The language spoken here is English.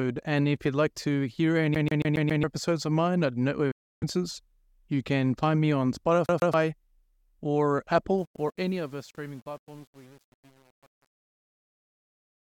And if you'd like to hear any episodes of mine at Noteworthy Differences, you can find me on Spotify or Apple or any of the streaming platforms where you listen to your podcasts. Or feel free to send me a